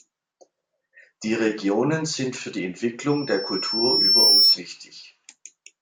Die Regionen sind für die Entwicklung der Kultur überaus wichtig.